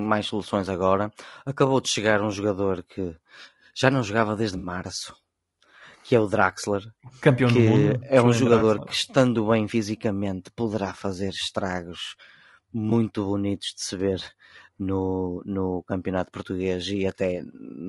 mais soluções agora. Acabou de chegar um jogador que já não jogava desde março que é o Draxler, campeão que do mundo. é um jogador Draxler. que, estando bem fisicamente, poderá fazer estragos muito bonitos de se ver no, no Campeonato Português e até